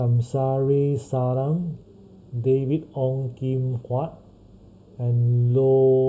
Kamsari Salam David Ong Kim Huat and Loh